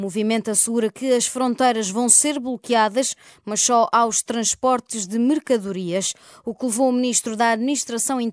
movimento assegura que as fronteiras vão ser bloqueadas, mas só aos transportes de mercadorias, o que levou o ministro da Administração